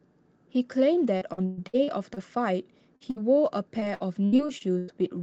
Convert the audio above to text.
he claimed that on the day of the fight he wore A pair of new shoes with